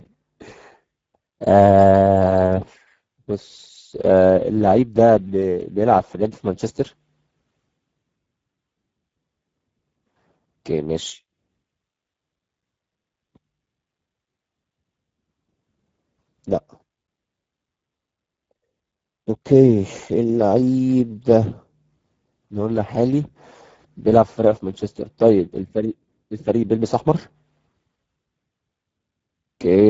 عادي آه بص آه اللعيب ده بي- بيلعب في نادي في مانشستر اوكي ماشي لا اوكي اللعيب ده نقول لحالي بيلعب في فرقة في مانشستر طيب الفريق الفريق بيلبس احمر اوكي